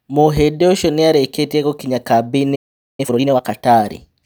Muhĩ ndi ũcio niarĩ kĩ tie gũkinya kambĩ inĩ burũrinĩ wa Katari.